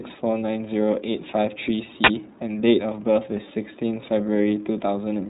four nine zero eight five three C and date of birth is sixteen February two thousand and